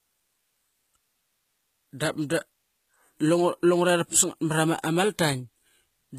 da dra pas ngat mara maltain